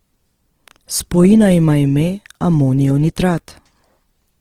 Spojina ima ime amonijev nitrat.